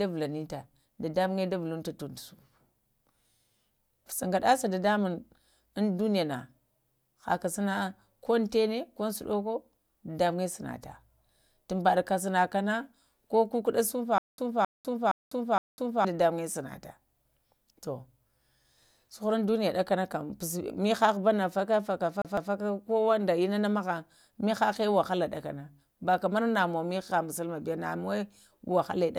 dadəmuŋya dəvəlunta tundo səgəɗəsə dədəmuŋm əm duniya nə kəkə sənə ko əntənə ko suɗoko dədəmuŋmyə sanətə tumbədukənə ko kukuɗa sumfə səkdədəmuŋma sənətə tu cuhurən duniya kəɗəkənə idam məhəhə bənə fəkə-fəkə ko də inə nə məghən məhəhə wəhala ɗəkənə bakamar nəmuwə mihə nə mulumə nəmuŋwə wahalə ɗə